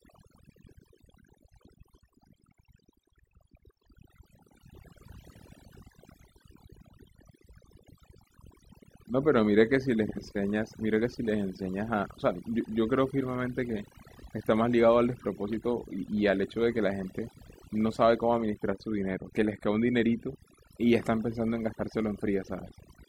No, pero mira que si les enseñas, mira que si les enseñas a, o sea, yo, yo creo firmemente que está más ligado al despropósito y, y al hecho de que la gente no sabe cómo administrar su dinero, que les cae un dinerito y ya están pensando en gastárselo en fría, ¿sabes?